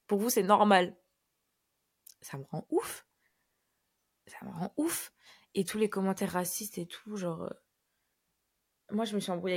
Pour vous, c'est normal. Ça me rend ouf. Ça me rend ouf. Et tous les commentaires racistes et tout, genre. Euh, moi, je me suis embrouillée